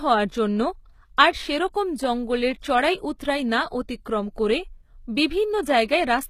হওয়ার জন্য আর সেরকম জঙ্গলের চড়াই উৎরাই না অতিক্রম করে বিভিন্ন জায়গায় রাস্তার